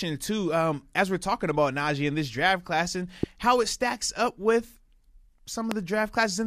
to Um, as we're talking about Najee in this draft class and how it stacks up with some of the draft classes in